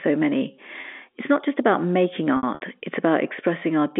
so many. It's not just about making art, it's about expressing our